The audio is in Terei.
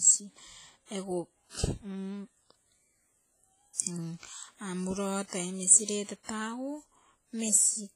pesi egu amuro toi mesi lee tata egu nusi iko